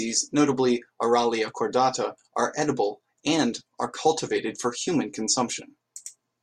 notably "Aralia cordata", are edible and are cultivated for human consumption.